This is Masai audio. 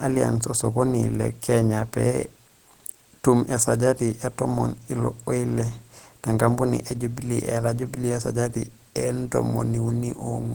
Allianz Osokoni le Kenya pee tum esajati e ntomoni ile o ile te nkapuni e Jubilee eeta Jubilee esajati e ntomoni uni oo